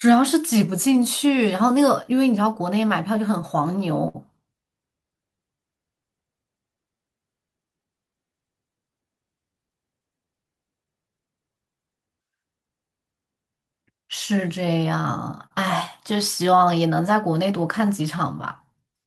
主要是挤不进去。然后那个，因为你知道国内买票就很黄牛，是这样。哎，就希望也能在国内多看几场吧。